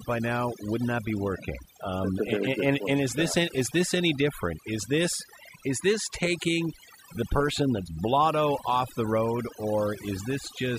by now? Wouldn't that be working? Um, and, and, and, is this is this any different? Is this is this taking the person that's blotto off the road, or is this just